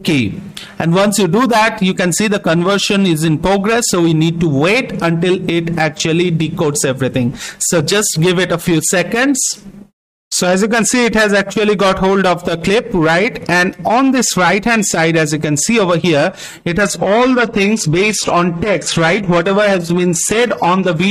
OK. And once you do that, you can see the conversion is in progress. So we need to wait until it actually decodes everything. So just give it a few seconds. So as you can see, it has actually got hold of the clip, right? And on this right hand side, as you can see over here, it has all the things based on text, right? Whatever has been said on the